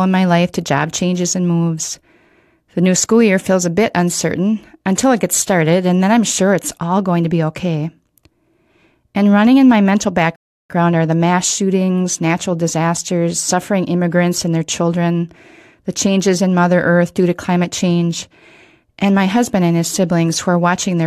in my life to job changes and moves. The new school year feels a bit uncertain until it gets started, and then I'm sure it's all going to be okay. And running in my mental background are the mass shootings, natural disasters, suffering immigrants and their children, the changes in Mother Earth due to climate change, and my husband and his siblings who are watching their